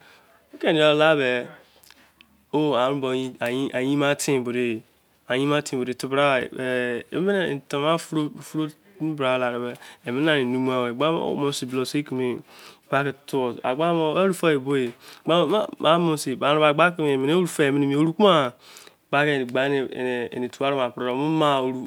bo keneyoi la. be a yin ma tein bode ye tebra eni tubo ofuro fimi mubr- lade men, mene sai nunoro, mmusy sei bulon. sei. keme. oru fei mene pakr gba. eni thara bo ma